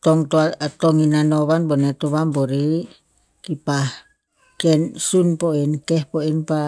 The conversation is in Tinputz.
tong to- tong ino novan boneh to vabore. Kipa sun po en, keh po en pa-